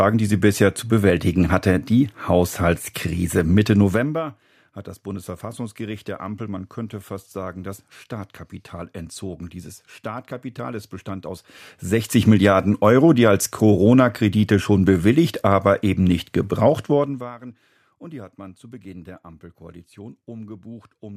sagen, die sie bisher zu bewältigen hatte, die Haushaltskrise. Mitte November hat das Bundesverfassungsgericht der Ampel, man könnte fast sagen, das Startkapital entzogen. Dieses Startkapital, es bestand aus 60 Milliarden Euro, die als Corona-Kredite schon bewilligt, aber eben nicht gebraucht worden waren und die hat man zu Beginn der Ampelkoalition umgebucht, um